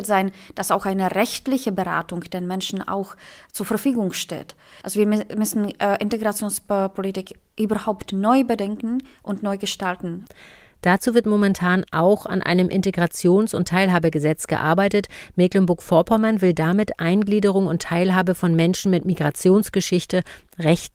sein, dass auch eine rechtliche Beratung den Menschen auch zur Verfügung steht. Also wir müssen äh, Integrationspolitik überhaupt neu bedenken und neu gestalten. Dazu wird momentan auch an einem Integrations- und Teilhabegesetz gearbeitet. Mecklenburg-Vorpommern will damit Eingliederung und Teilhabe von Menschen mit Migrationsgeschichte rechtlich